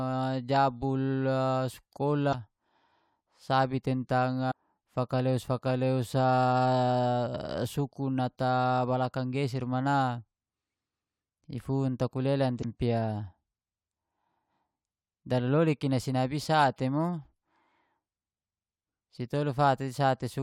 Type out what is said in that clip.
jabul, sekola, sabi tentang fakaleus-fakaleus sukun ata balakang geser mana, ifun takulelan sampe a dalolik i sinabi i sate mo si tolu, fat i sate